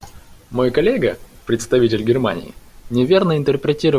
Мой коллега, представитель Германии, неверно интерпретировал